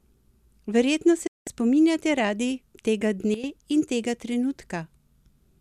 Verjetno se spominjate radi tega dne in tega trenutka?